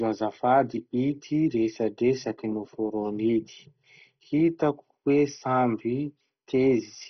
azafady ity resadresaky noforony ity: Hitako hoe samby tezitry